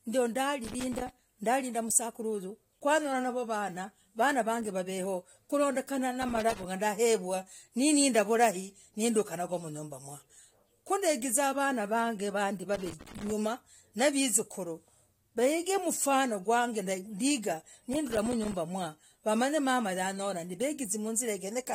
ndio ndaalindah ndaalindah msakuru. huyoo, kwanyalah navoo, vanaa, vanaa vag waveo, kulondekena malogoondahevwah. ninindah vulai. needukah nagoo, mnyumbah. ku. ndegizaa vanaa vag vandii wav inyumah navisukuru. vaig mfano, gwahge. naiigaa. nee. ndulah, mnyumbah mwaaaah. wamanye mamah. wanyolah ndii. vegezii mwizira